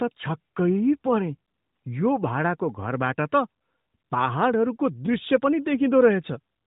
त छक्कै परेँ यो भाडाको घरबाट त पाहाडहरूको दृश्य पनि देखिँदो रहेछ।